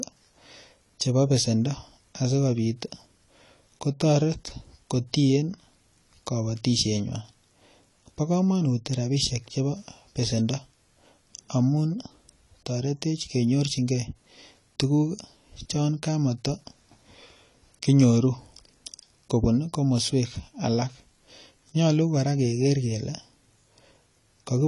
chebo besendo asikobit kotoret kotien kabatisienywan bo kamanut rabisiek chebo besendo amun toretech kenyorch tuguk chon kamato kinyoru kobun ko alak nyolu kora keger kele ko